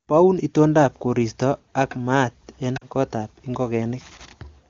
Boun itondab koristo ak maat en gotab ingogenik.